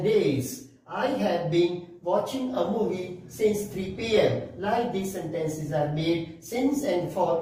days. I have been watching a movie since 3 p.m. Like these sentences are made, since and for